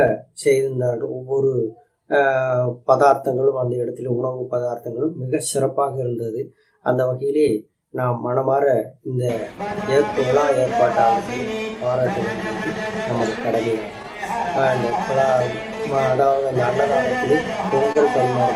செய்திருந்தார்கள் ஒவ்வொரு பதார்த்தங்களும் அந்த இடத்துல உணவு பதார்த்தங்களும் மிக சிறப்பாக இருந்தது அந்த வகையிலே நாம் மனமாற இந்த ஏற்பு விழா ஏற்பாட்டாக பாராட்டு நமது கடமை அதாவது அந்த அன்னதானத்தில் பொங்கல் பரிமாறப்பட்டது